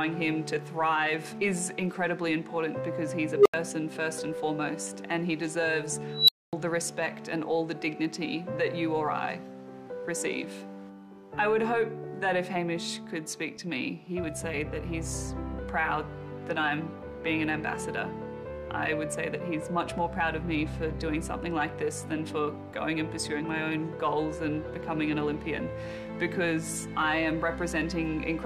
him to thrive is incredibly important because he's a person first and foremost, and he deserves the respect and all the dignity that you or I receive. I would hope that if Hamish could speak to me, he would say that he's proud that I'm being an ambassador. I would say that he's much more proud of me for doing something like this than for going and pursuing my own goals and becoming an Olympian because I am representing